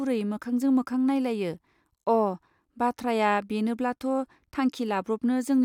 बुरै मोखांजां मोखां नायलायो अः बाथ्राया बेनोब्लाथ' थांखि लाब्रबनो जोंनि